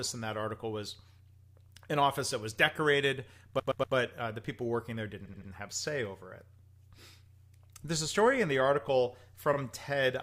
in that article was an office that was decorated, but uh, the people working there didn't have say over it. There's a story in the article from TED